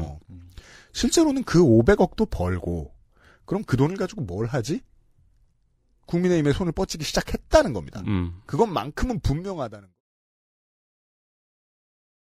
실제로는 그 500억도 벌고 그럼 그 돈을 가지고 뭘 하지? 국민의힘에 손을 뻗치기 시작했다는 겁니다. 음. 그것만큼은 분명하다는 걸 김재원 최고위원이 보여주고 있습니다.